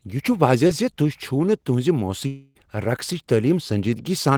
یہ چھ واضح ز تہۍ چھو نہٕ تہنٛزِ موسیقی، رقصچ تٲلیم سنجیدگی سان